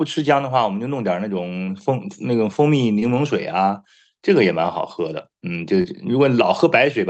吃姜的话，我们就弄点儿那种蜂那种蜂蜜柠檬水啊，这个也蛮好喝的。嗯，就如果老喝白水吧，